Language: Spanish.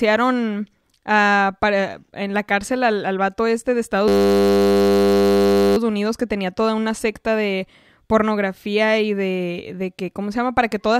sentenciaron para, en la cárcel al, al vato este de Estados Unidos que tenía toda una secta de pornografía y de, de, que, ¿cómo se llama? Para que todas